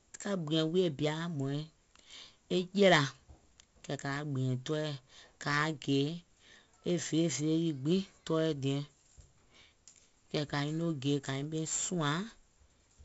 gbìàŋ wuiyè bìaà hmɔ̀ìŋ, e jèlà, kɛ̀ kàa gbìàŋ tɔɔɛ̀, kàa gè e fièfiè lii gbiŋ e tɔɔɛ̀, kɛ̀ kàiŋ noo gè kàiŋ sùàŋ,